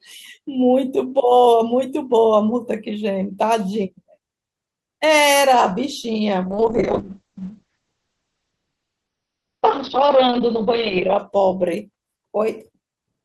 Muito boa, muito boa, Murta, que gênio. Tadinha. Era, a bichinha, morreu. Tava chorando no banheiro, a pobre.